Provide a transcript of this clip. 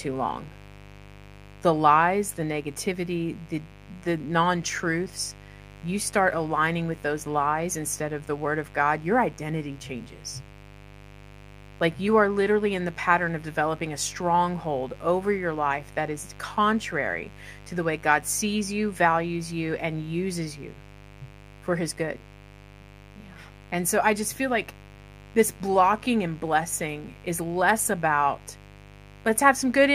too long the lies the negativity the the non-truths you start aligning with those lies instead of the word of god your identity changes like you are literally in the pattern of developing a stronghold over your life that is contrary to the way god sees you values you and uses you for his good yeah and so i just feel like this blocking and blessing is less about let's have some good